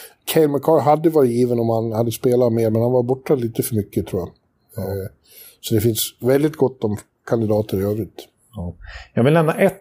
Cale McCarr hade varit given om han hade spelat mer, men han var borta lite för mycket tror jag. Ja. Eh, så det finns väldigt gott om kandidater i övrigt. Ja. Jag vill nämna ett